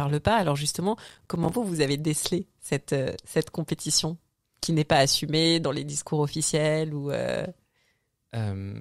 parle pas. Alors justement, comment vous vous avez décelé cette euh, cette compétition qui n'est pas assumée dans les discours officiels ou